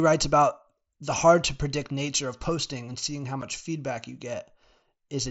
writes about the hard to predict nature of posting and seeing how much feedback you get is